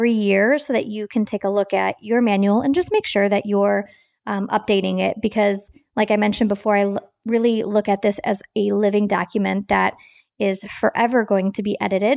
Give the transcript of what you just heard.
year so that you can take a look at your manual and just make sure that you're um, updating it. Because, like I mentioned before, I l- really look at this as a living document that is forever going to be edited.